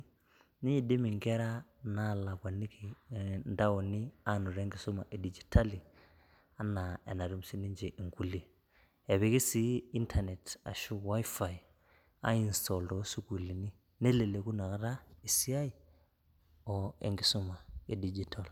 neidim inkera naalakuaniki ntaoni anoto enkisuma e digitali anaa enatum si ninche inkule, epiki sii internet ashu WIFI aiinstol too sukulini neleleku inakata esiaai enkisuma e digitol.